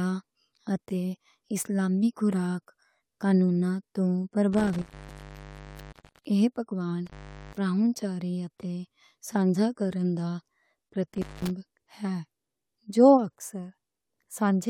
تے اسلامی اصول قانون توں ایہ پکوان میزبانی تے سانجھا کرن دا عکاس ہے۔ جو اکثر سانجھے